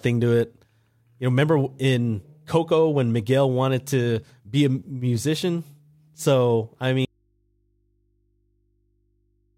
thing to it. You know, remember in Coco when Miguel wanted to be a musician. So I mean.